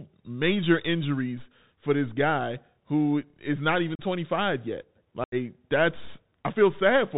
major injuries for this guy who is not even 25 yet. Like that's I feel sad